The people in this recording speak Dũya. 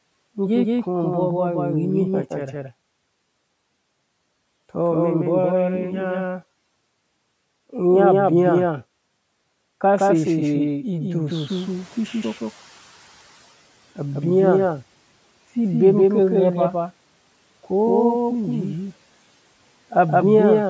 ku mbɔ ba wurhi miha cɛrɛ tɔ mɛn bɔrhe nya nyawɔ abia ka seisei dzur su kishoo abia si bemu ke ghepa ko ku jirh abia,